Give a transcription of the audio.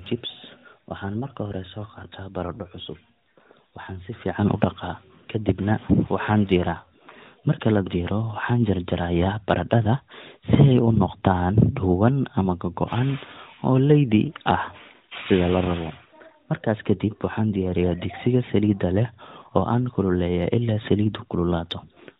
chips, waxaan marka hore soo qaataa baradho cusub. Waxaan si fiican u dhaqaa, kadibna waxaan diiraa. Marka la diiro, waxaan jar-jarayaa baradhada si ay u noqdaan dhuuban ama googo’an oo leydi ah, sida la rabo. Markaas ka dib, waxaan diyaariyaa digsiga saliidda leh oo aan kululeeyaa ilaa saliiddu kululaato.